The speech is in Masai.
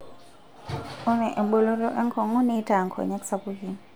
ore eboloto enkongi neitaa inkonyek sapukin